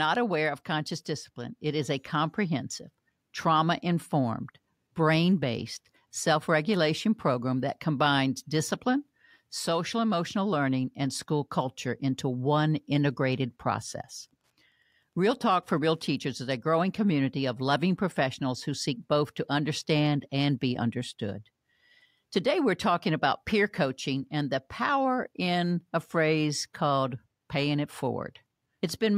not aware of conscious discipline, it is a comprehensive, trauma informed, brain based self regulation program that combines discipline, social emotional learning, and school culture into one integrated process. Real Talk for Real Teachers is a growing community of loving professionals who seek both to understand and be understood. Today, we're talking about peer coaching and the power in a phrase called paying it forward. It's been